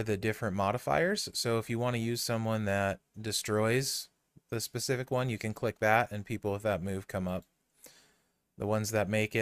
the different modifiers. So if you want to use someone that destroys the specific one, you can click that and people with that move come up. The ones that make it